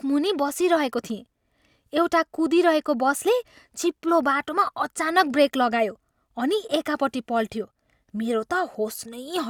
रुखमुनि बसिरहेको थिएँ, एउटा कुदिरहेको बसले चिप्लो बाटोमा अचानक ब्रेक लगायो अनि एकापट्टि पल्टियो। मेरो त होस नै